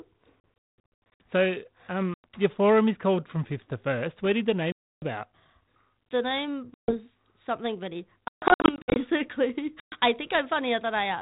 So, um, your forum is called From Fifth to First. Where did the name about? The name was something funny. Um, basically, I think I'm funnier than I am.